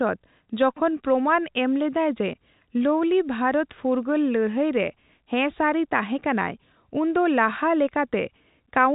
ᱡᱚᱠᱷᱚᱱ ᱯᱨᱚᱢᱟᱱ ᱮᱢ ᱞᱮᱫᱟᱭ ᱡᱮ ᱞᱚᱣᱞᱤ ᱵᱷᱟᱨᱚᱛ ᱯᱷᱩᱨᱜᱟᱹᱞ ᱞᱟᱹᱲᱦᱟᱹᱭ ᱨᱮ ᱦᱮ ᱥᱟᱨᱤ ᱛᱟᱦᱮ ᱠᱟᱱᱟᱭ, ᱩᱱᱫᱚ ᱞᱟᱦᱟ ᱞᱮᱠᱟᱜᱮ